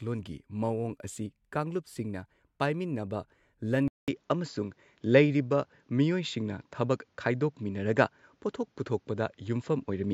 ꯂꯩꯉꯥꯛꯂꯣꯟꯒꯤ ꯃꯋꯣꯡ ꯑꯁꯤ ꯀꯥꯡꯂꯨꯞꯁꯤꯡꯅ ꯄꯥꯏꯃꯤꯟꯅꯕ ꯂꯟꯒꯩ ꯑꯃꯁꯨꯡ ꯂꯩꯔꯤꯕ ꯃꯤꯑꯣꯏꯁꯤꯡꯅ ꯊꯕꯛ ꯈꯥꯏꯗꯣꯛꯃꯤꯟꯅꯔꯒ ꯄꯣꯠꯊꯣꯛ ꯄꯨꯊꯣꯛꯄꯗ ꯌꯨꯝꯐꯝ ꯑꯣꯏꯔꯝꯃꯤ꯫